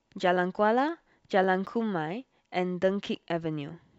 Jalan Kuala Jalan Kumia and Dunkirk Avenue